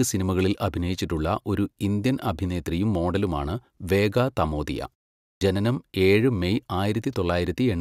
സിനിമകളിൽ അഭിനയിച്ചിട്ടുള്ള ഒരു ഇന്ത്യൻ അഭിനേത്രിയും മോഡലുമാണ് വേഗ തമോതിയ, ജനനം ഏഴ് മെയ് ആയിരത്തി തൊള്ളായിരത്തി